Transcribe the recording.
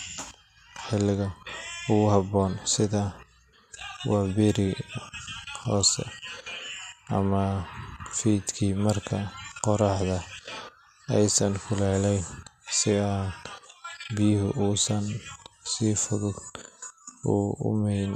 xilliga ugu habboon, sida waaberiga hore ama fiidkii marka qorraxda aysan kululayn si aan biyaha uusan si fudud u uumeyn.